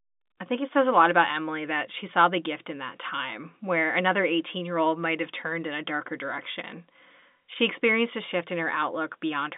I think it says a lot about Emily that she saw the gift in that time, where another 18 year old might have turned in a darker direction. She experienced a shift in her outlook beyond